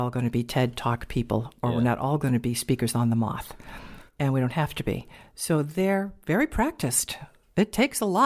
all going to be TED Talk people, or yeah. we're not all going to be speakers on the Moth and we don't have to be. So they're very practiced. It takes a